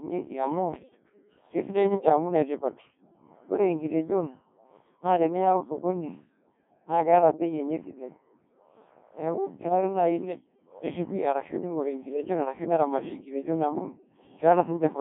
neilepunyieki amuu kesidan ninche amuu inetipat. oore inkitejon naa teniyau osokoni, naa keeta bei eenye sidai. Niaku kenare nai neripi arashu neing'ori inkitejon arashu neramati inkitejon amuu keeta